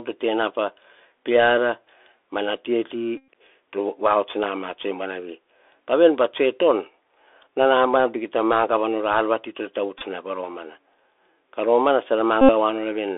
to tena peara mana te ti to vahots noma a tsoe buanavi. Ka veni pa tsoe ton. Naba to kita magava nor pa ar vati, to tatavuts na pa romana. Ka romana tsara magava voa nora veni.